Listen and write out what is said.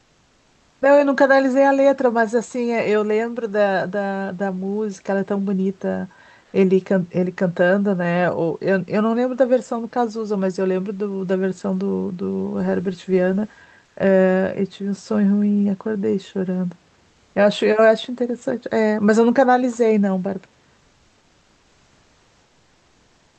Não, eu nunca analisei a letra, mas assim, é, eu lembro da, da, da música, ela é tão bonita, ele, can- ele cantando, né? Ou, eu, eu não lembro da versão do Cazuza, mas eu lembro do- da versão do, do Herbert Viana. É, eu tive um sonho ruim, acordei chorando. Eu acho, eu acho interessante. É, mas eu nunca analisei, não, Bárbara.